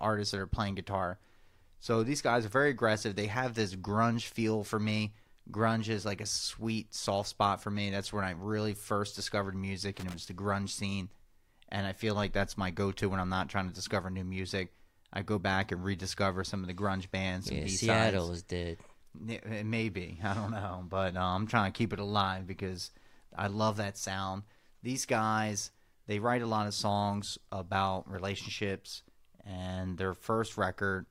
artists that are playing guitar so these guys are very aggressive. They have this grunge feel for me. Grunge is like a sweet, soft spot for me. That's when I really first discovered music, and it was the grunge scene. And I feel like that's my go to when I'm not trying to discover new music. I go back and rediscover some of the grunge bands. And yeah, B-sides. Seattle is dead. It, may be. I don't know. But uh, I'm trying to keep it alive because I love that sound. These guys, they write a lot of songs about relationships. And their first record